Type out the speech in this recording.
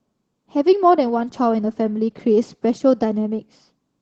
having more than one child in the family creates special dynamics